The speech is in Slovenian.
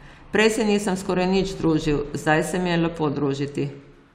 Prej se nisem skoraj nič družil, zdaj se mi je lepo družiti.